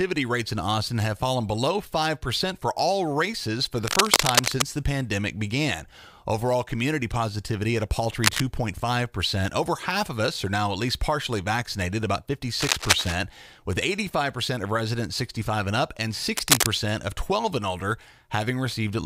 rates in Austin have fallen below 5% for all races for the first time since the pandemic began. Overall community positivity at a paltry 2.5%. Over half of us are now at least partially vaccinated, about 56%, with 85% of residents 65 and up and 60% of 12 and older having received at